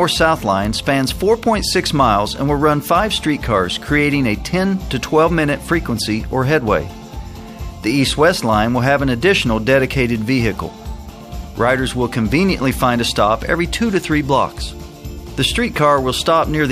south line, spans 4.6 miles and will run five streetcars, creating a 10 to 12 minute frequency or headway. The east west line will have an additional dedicated vehicle. Riders will conveniently find a stop every two to three blocks. The streetcar will stop near